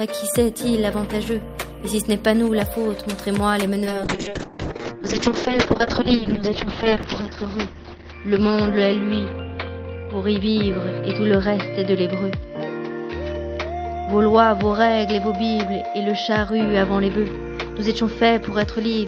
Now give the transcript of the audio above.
à qui c'est-il avantageux Et si ce n'est pas nous la faute, montrez-moi les meneurs du jeu. Nous étions faits pour être libres, nous étions faits pour être heureux. Le monde le est lui, pour y vivre, et tout le reste est de l'hébreu. Vos lois, vos règles et vos bibles, et le charrue avant les bœufs. Nous étions faits pour être libres,